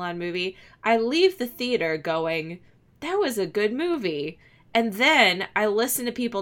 movie. I leave the theater going, "That was a good movie," and then I listen to people